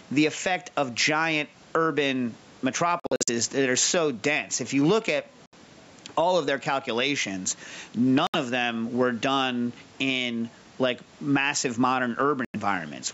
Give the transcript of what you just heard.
the effect of giant urban metropolises that are so dense. If you look at all of their calculations, none of them were done in like massive modern urban environments,